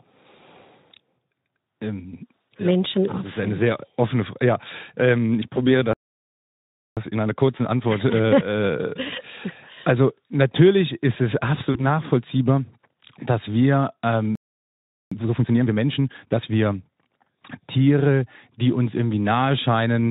Ähm, ja, Menschenaffen. Das ist eine sehr offene Frage. Ja, ähm, ich probiere das in einer kurzen Antwort. Äh, äh also natürlich ist es absolut nachvollziehbar, dass wir, ähm, so funktionieren wir Menschen, dass wir Tiere, die uns irgendwie nahe scheinen,